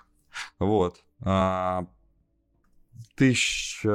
Вот. 1110